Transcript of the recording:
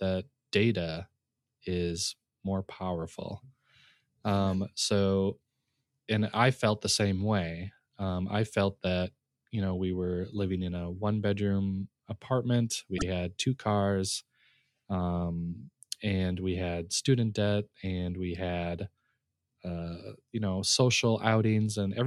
that data is more powerful. Um, so, and I felt the same way. Um, I felt that, you know, we were living in a one bedroom apartment, we had two cars, um, and we had student debt, and we had, uh, you know, social outings and